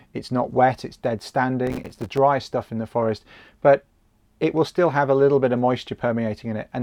it's not wet it's dead standing it's the dry stuff in the forest but it will still have a little bit of moisture permeating in it. And